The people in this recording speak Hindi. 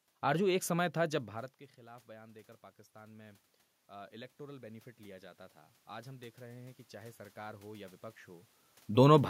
आरजू एक समय था जब भारत के खिलाफ बयान देकर पाकिस्तान में इलेक्टोरल बेनिफिट लिया जाता था आज हम देख रहे हैं कि चाहे सरकार हो या विपक्ष हो दोनों